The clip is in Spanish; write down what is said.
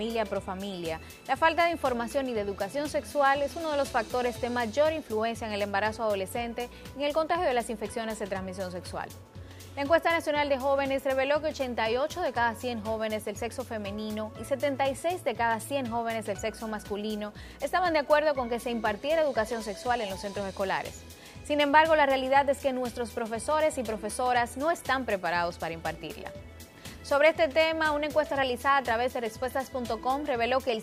Familia Profamilia, la falta de información y de educación sexual es uno de los factores de mayor influencia en el embarazo adolescente y en el contagio de las infecciones de transmisión sexual. La encuesta nacional de jóvenes reveló que 88 de cada 100 jóvenes del sexo femenino y 76 de cada 100 jóvenes del sexo masculino estaban de acuerdo con que se impartiera educación sexual en los centros escolares. Sin embargo, la realidad es que nuestros profesores y profesoras no están preparados para impartirla. Sobre este tema, una encuesta realizada a través de respuestas.com reveló que el